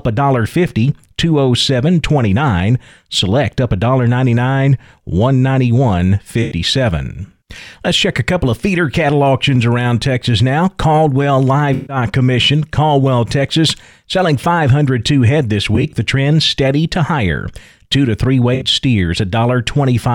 $1.50, 207.29, select up $1.99, 191.57. Let's check a couple of feeder cattle auctions around Texas now. Caldwell Livestock Commission, Caldwell, Texas, selling 502 head this week. The trend steady to higher. Two to three weight steers, $1.25